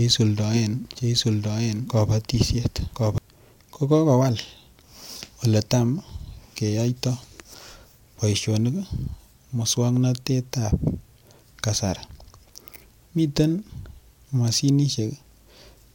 cheisuldoen konotishet kokokowal oletam keyoito boisionik muswoknotetab kasari, miten moshinishek